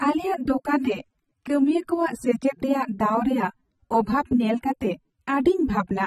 ᱟᱞᱮᱭᱟᱜ ᱫᱳᱠᱟᱱ ᱨᱮ ᱠᱟᱹᱢᱤᱭᱟᱹ ᱠᱚᱣᱟᱜ ᱥᱮᱪᱮᱫ ᱨᱮᱭᱟᱜ ᱫᱟᱣ ᱨᱮᱭᱟᱜ ᱚᱵᱷᱟᱵᱽ ᱧᱮᱞ ᱠᱟᱛᱮ ᱟᱹᱰᱤᱧ ᱵᱷᱟᱵᱱᱟᱜᱼᱟ